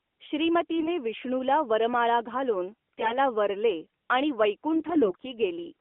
श्रीमतीने विष्णूला वरमाळा घालून त्याला वरले आणि वैकुंठलोकी गेली.